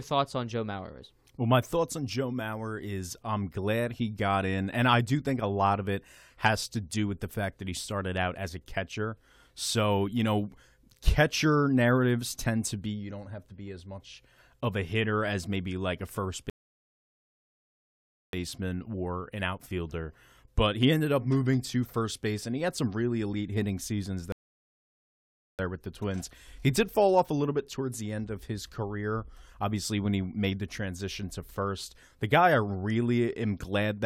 thoughts on Joe Mauer is. Well, my thoughts on Joe Mauer is I'm glad he got in, and I do think a lot of it has to do with the fact that he started out as a catcher. So, you know, catcher narratives tend to be you don't have to be as much of a hitter as maybe like a first baseman or an outfielder but he ended up moving to first base and he had some really elite hitting seasons there with the Twins. He did fall off a little bit towards the end of his career, obviously, when he made the transition to first. The guy I really am glad